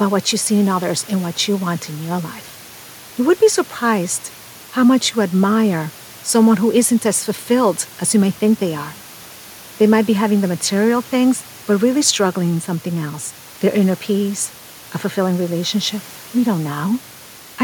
about what you see in others and what you want in your life. You would be surprised how much you admire someone who isn't as fulfilled as you may think they are. They might be having the material things, but really struggling in something else their inner peace, a fulfilling relationship. We don't know. I